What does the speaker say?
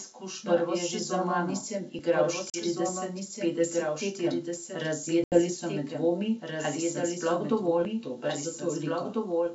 izkušnja je že za mano, prvo sezono nisem igral štirideset, petdeset tekem, razjedali so me dvomi, ali sem sploh dovolj dober za to ligo.